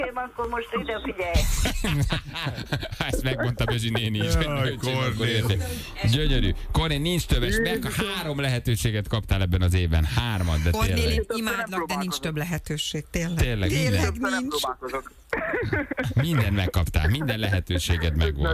akkor most ide figyelj. Ezt megmondta Bezsi néni is. Jaj, Korné. Gyönyörű. Korné, nincs többes. Meg három lehetőséget kaptál ebben az évben. Hármat, de tényleg. Korné, imádlak, de nincs több lehetőség. Tényleg. Tényleg, tényleg nincs. Minden megkaptál, minden lehetőséged megvolt.